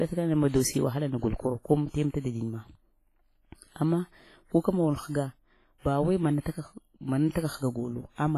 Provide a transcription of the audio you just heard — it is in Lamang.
pəɗata kana ma dosi wahalana gol koro, ko məte-məta dadin ma, amma guka mon həga ba wai manataka, manatak həga golu am